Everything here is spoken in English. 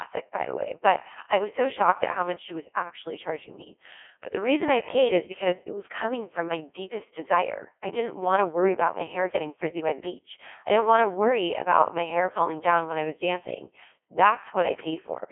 by the way, but I was so shocked at how much she was actually charging me. But the reason I paid is because it was coming from my deepest desire. I didn't want to worry about my hair getting frizzy by the beach. I didn't want to worry about my hair falling down when I was dancing. That's what I paid for.